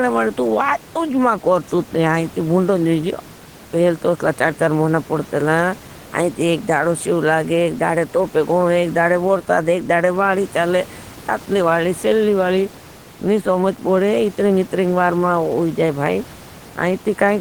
मुण दे, तू वातूज मा कर तू तु हाई इति बुंड़ों जुईज़ियो। पहल तोसला चार-चार मुणा पड़ते ला, आइथी एक दाड़ों सिव लागे, एक दाड़े तोपे गो, एक दाड़े बोर्साद, एक दाड़े वाली चाले, तत्ली वाली, सिल्ली वाली। नहीं सोमच पड़े, इतरिंग इतरिंग बार मा हुई जाए भाई, आइथी